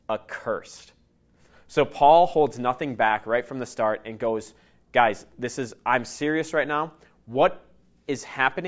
accursed. So Paul holds nothing back right from the start and goes, guys, this is, I'm serious right now. What is happening?